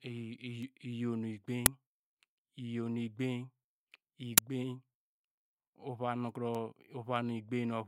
iyow nu egbany egbanny egbany uva nu nu kro egbany nu